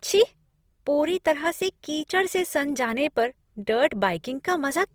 छी! पूरी तरह से कीचड़ से सन जाने पर डर्ट बाइकिंग का मजा